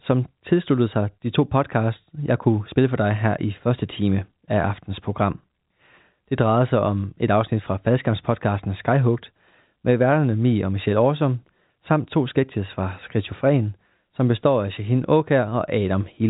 som tilsluttede sig de to podcasts, jeg kunne spille for dig her i første time af aftens program. Det drejede sig om et afsnit fra Falskamps-podcasten Skyhugt med værterne Mi og Michelle Årsom, samt to sketches fra Skritofren – som består af Shahin Åkær og Adam